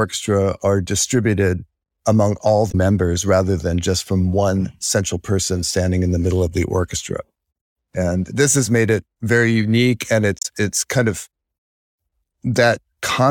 orchestra are distributed among all members rather than just from one central person standing in the middle of the orchestra. And this has made it very unique. And it's, it's kind of that